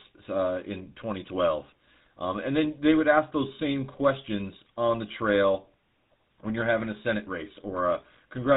uh, in 2012. Um, and then they would ask those same questions on the trail when you're having a Senate race or a congressional